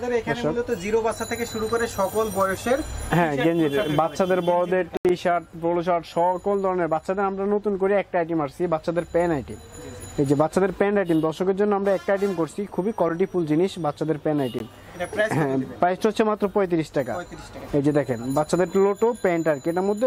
zero বাচ্চা থেকে শুরু করে সকল বয়সের হ্যাঁ গেঞ্জি বাচ্চাদের বড়দের টি শার্ট পোলো শার্ট সকল ধরনের বাচ্চাদের আমরা নতুন করে একটা আইটেম আসছি বাচ্চাদের প্যান আইটেম এই যে বাচ্চাদের প্যান্ট আইটেম দর্শকের জন্য আমরা একটা আইটেম করছি খুবই কোয়ালিটিফুল জিনিস বাচ্চাদের প্যান্ট আইটেম হ্যাঁ প্রাইসটা হচ্ছে মাত্র পঁয়ত্রিশ টাকা এই যে দেখেন বাচ্চাদের লোটো প্যান্ট আর কি এটার মধ্যে